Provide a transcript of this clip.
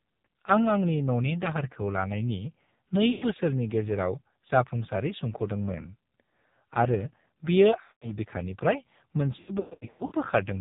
आं आंनि न'नि दाहारखौ लानायनि 2 बोसोरनि गेजेराव जाफुंसारै सुख'दोंमोन आरो बियो बिखानिफ्राय मोनसे बजायखौ बोखारदोंमोन।